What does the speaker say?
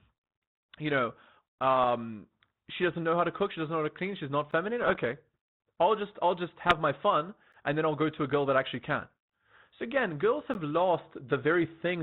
you know." Um, she doesn't know how to cook, she doesn't know how to clean, she's not feminine. Okay. I'll just I'll just have my fun and then I'll go to a girl that actually can. So again, girls have lost the very thing